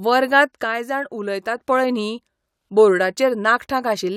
वर्गांत कांय जाण उलयतात पळय न्ही, बोर्डाचेर नाखटां घांशिल्ल्या